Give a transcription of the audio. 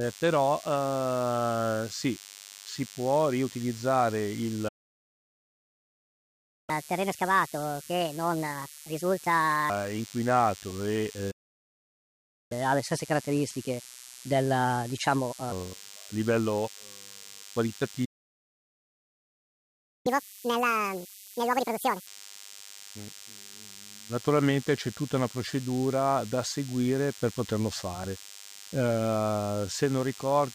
però uh, sì, si può riutilizzare il terreno scavato che non risulta inquinato e eh, ha le stesse caratteristiche del, diciamo, uh, livello uh, qualitativo nel, nel, luogo di produzione. Naturalmente c'è tutta una procedura da seguire per poterlo fare. Eh, se non ricordo